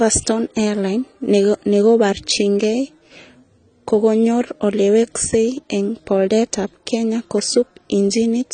Silverstone Airline negobarchingei, kokonyor oleweksei eng' poldet ap kenya kosuup injinit